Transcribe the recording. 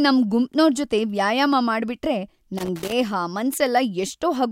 ನಮ್ ಗುಂಪ್ನೋರ್ ಜೊತೆ ವ್ಯಾಯಾಮ ಮಾಡ್ಬಿಟ್ರೆ ನಂಗ್ ದೇಹ ಮನ್ಸೆಲ್ಲ ಎಷ್ಟೋ